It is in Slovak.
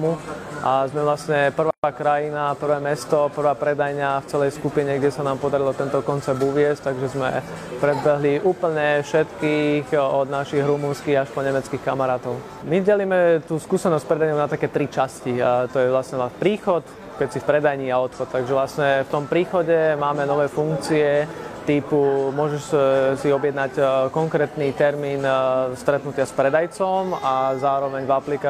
A sme vlastne prvá krajina, prvé mesto, prvá predajňa v celej skupine, kde sa nám podarilo tento koncept uviezť, takže sme predbehli úplne všetkých od našich rumunských až po nemeckých kamarátov. My delíme tú skúsenosť s predajňou na také tri časti. A to je vlastne príchod, keď si v predaní a odchod. Takže vlastne v tom príchode máme nové funkcie, typu môžeš e, si objednať e, konkrétny termín e, stretnutia s predajcom a zároveň v aplikácii